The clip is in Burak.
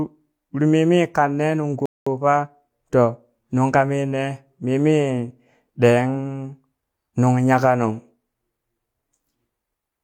uri mimki kan ne nungko fa to nung kami ne mimi den nung nyaka nung